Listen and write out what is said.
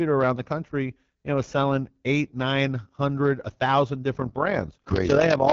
around the country, you know, is selling eight, nine hundred, a thousand different brands. Crazy. So they have all